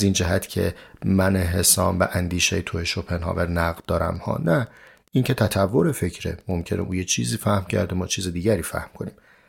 این جهت که من حسام و اندیشه توی شوپنهاور نقد دارم ها نه این که تطور فکره ممکنه او یه چیزی فهم کرده ما چیز دیگری فهم کنیم